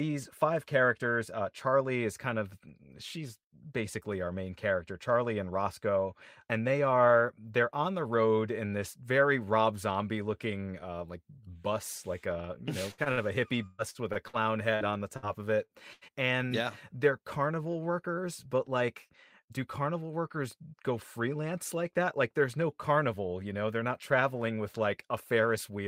these five characters characters. Uh, Charlie is kind of she's basically our main character. Charlie and Roscoe, and they are they're on the road in this very Rob Zombie looking uh, like bus, like a you know kind of a hippie bus with a clown head on the top of it, and yeah. they're carnival workers, but like do carnival workers go freelance like that? Like, there's no carnival, you know? They're not traveling with like a Ferris